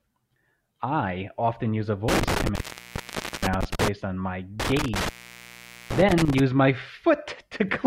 I often use a voice based on my gaze use my foot to